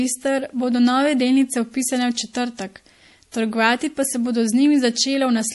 register bodo nove delnice vpisane v četrtek, trgovati pa se bo z njimi začelo v